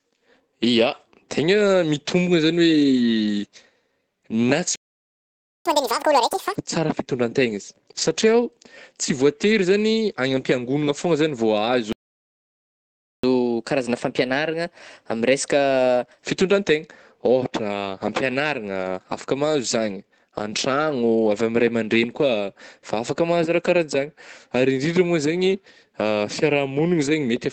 Ya, tegna mitombogna zany hoe na tsy mandeha mivavaka ôlo araiky fa tsara fitondrategna izy, satria o tsy voatery zany agny ampiangognana fôna zany vô ahazo karazagna fampiagnarana amy resaka fitondrantegna, ôhatra am-piagnarana afaka mahazo zany, an-tragno, avy amy raiman-dregny koa ah, fa afaka mahazo arakarajagny, ary indrindra moa zegny fiarahamognina zegny mety